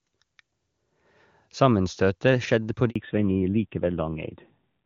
Sammenstøtet skjedde på riksvei 9 like ved Langeid.